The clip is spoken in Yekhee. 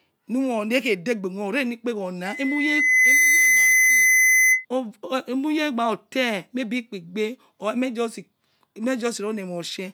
lu khadegbe ne lekpe ghoro na umughe gbara since aimughe gbara ute maybe ikpi igbe, maid just no lemo shi